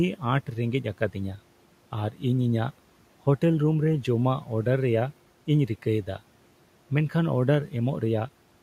ᱟᱹᱰᱤ ᱟᱸᱴ ᱨᱮᱸᱜᱮᱡ ᱟᱠᱟᱫᱤᱧᱟᱹ, ᱟᱨ ᱤᱧ ᱤᱧᱟᱹᱜ ᱦᱳᱴᱮᱞ ᱨᱩᱢᱨᱮ ᱡᱚᱢᱟᱜ ᱚᱰᱟᱨ ᱨᱮᱭᱟᱜ ᱤᱧ ᱨᱤᱠᱟᱹᱭᱮᱫᱟ, ᱢᱮᱱᱠᱷᱟᱱ ᱚᱰᱟᱨ ᱮᱢᱚᱜ ᱨᱮᱭᱟᱜ